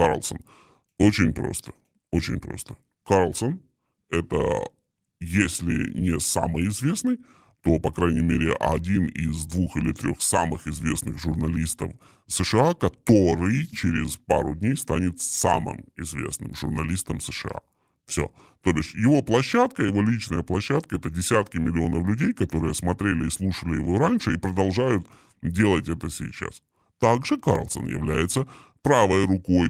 Карлсон? Очень просто. Очень просто. Карлсон – это, если не самый известный, то, по крайней мере, один из двух или трех самых известных журналистов США, который через пару дней станет самым известным журналистом США. Все. То бишь, его площадка, его личная площадка, это десятки миллионов людей, которые смотрели и слушали его раньше и продолжают делать это сейчас. Также Карлсон является правой рукой